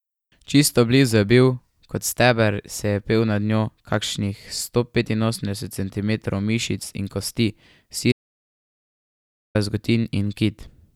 Čisto blizu je bil, kot steber se je pel nad njo, kakšnih sto petinosemdeset centimetrov mišic in kosti, sile brazgotin in kit.